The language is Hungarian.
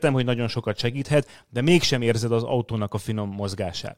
hogy nagyon sokat segíthet, de mégsem érzed az autónak a finom mozgását.